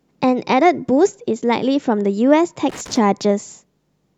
an added boost is likely from the U S tax changes